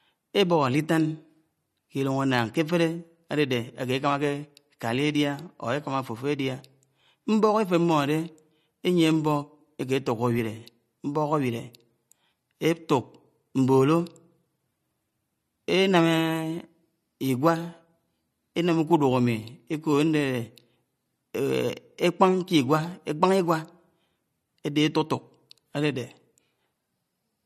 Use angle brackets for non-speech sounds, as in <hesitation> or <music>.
ebok anitan ke llung ánnáng ke áfélé ádéde áke ekamoke kali ediá ŏr ekámáfúfú ediá nbok nfén mmodé, eýie mbók etukọ awilé, mbók awilé, etuk mbolo, enám. <hesitation> Igẃa, enám úkúdúk ámi, áde étutuk ádede